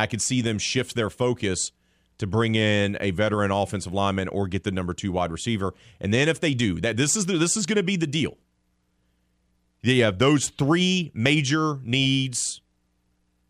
I could see them shift their focus to bring in a veteran offensive lineman or get the number two wide receiver. And then if they do, that this is the, this is going to be the deal. They have those three major needs,